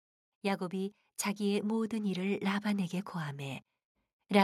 야곱이 자기의 모든 일을 라반에게 고함해